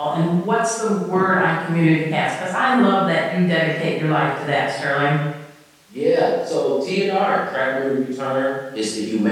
And what's the word on community cats? Because I love that you dedicate your life to that, Sterling. Yeah. So TNR, Trap Neuter Return, is the humane